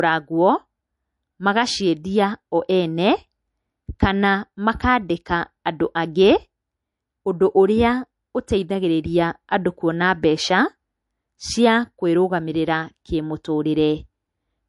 nguo, magaciendia o ene kana makandĩka andũ angĩ, ũndũ ũrĩa ũteithagĩrĩria andũ kuona mbeca cia kwĩrũgamĩrĩra kĩmũtũrĩre.